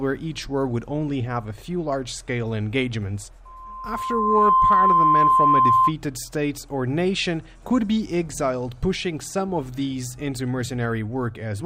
where each war would only have a few large-scale engagements. After war, part of the men from a defeated state or nation could be exiled, pushing some of these into mercenary work as